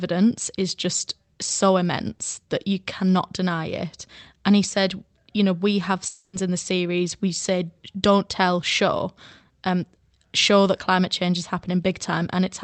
evidence is just so immense that you cannot deny it. And he said, you know, we have scenes in the series, we said, don't tell, show. Um, show that climate change is happening big time and it's